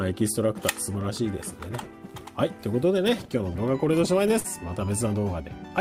あエキストラクター素晴らしいですんでね。はい。ということでね、今日の動画これでおしまいです。また別の動画で会